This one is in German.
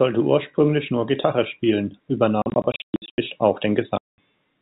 sollte ursprünglich nur Gitarre spielen, übernahm aber schließlich auch den Gesang.